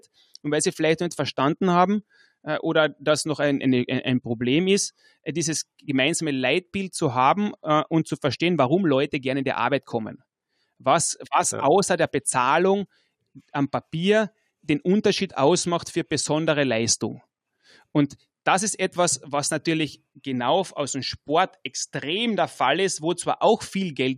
Und weil sie vielleicht nicht verstanden haben äh, oder das noch ein, ein, ein Problem ist, äh, dieses gemeinsame Leitbild zu haben äh, und zu verstehen, warum Leute gerne in die Arbeit kommen. Was, was ja. außer der Bezahlung am Papier den Unterschied ausmacht für besondere Leistung. Und das ist etwas, was natürlich genau aus dem Sport extrem der Fall ist, wo zwar auch viel Geld